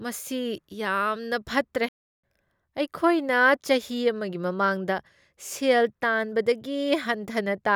ꯃꯁꯤ ꯌꯥꯝꯅ ꯐꯠꯇ꯭ꯔꯦ! ꯑꯩꯈꯣꯏꯅ ꯆꯍꯤ ꯑꯃꯒꯤ ꯃꯃꯥꯡꯗ ꯁꯦꯜ ꯇꯥꯟꯕꯗꯒꯤ ꯍꯟꯊꯅ